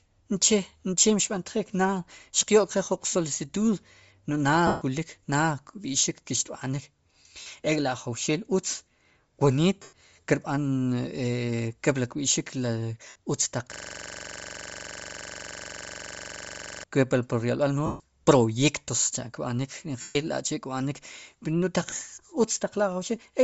no'j che mxb'antjik no'j naad xiq yo'k qe jun qsolicitud no'j naad kulik naad kb'i'xik ke xtb'anik ek'li ajowxeel utz woniit kirb'an kepli kb'i'xik li utz taq kepli pur yolb'al moos proyectos cha' kb'anik njeel la'chi' kb'anik no'j uta laj tajwxik e